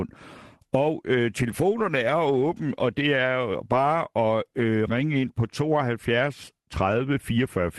Og øh, telefonerne er åbne, og det er jo bare at øh, ringe ind på 72 30 44